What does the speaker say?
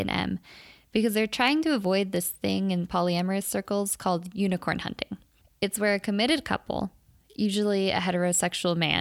and M because they're trying to avoid this thing in polyamorous circles called unicorn hunting. It's where a committed couple, usually a heterosexual man